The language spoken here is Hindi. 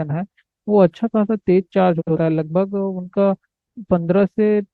है वो अच्छा खासा तेज चार्ज होता है लगभग उनका पंद्रह से